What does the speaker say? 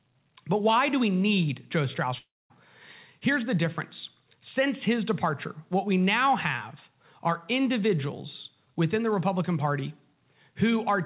But why do we need Joe Straus Here's the difference since his departure, what we now have are individuals within the Republican Party who are